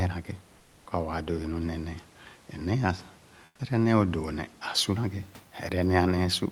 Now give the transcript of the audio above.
ee na ghe kɔ waa dōō nu neh néě. Enéé ’a, ere néé o’dóó neh a’sn ne fhe ā ere néé ā ere néé a’nee su.